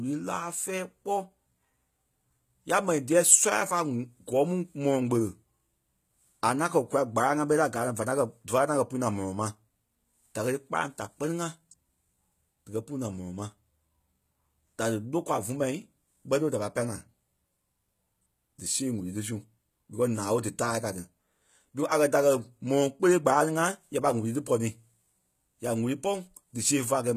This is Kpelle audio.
ŋ̀úrui laa fɛ̂ɛ kpɔ́. Ya mɛni díyɛ sɔ́ya fá ŋu- kɔɔ mu mɔlɔŋ kpele a ŋaŋ kɛ̀ kula gbâlaŋ ŋa ɓɛ ti ta gaa naa va ŋaŋ kɛ̀ dífa ŋaŋ kɛ̀ pui naa mɔlɔŋ ma. Da kɛ̀ lii kpâlaŋ da kpɛ́ni ŋa dikɛ pú naa mɔlɔŋ ma. Da dí lókwa vúmai ɓɛ ti ɓé da pai pâi naa. Dí see ŋ̀úrui tí su because naa ɓé dítaai ka ti. Lu a kɛ̀ da kɛ̀ mɔlɔŋ kpele gbâlaŋ tí ŋa ya pâi ŋ̀úrui i pɔnii. Ya ŋ̀úrui pɔŋ dísee fé pai kɛi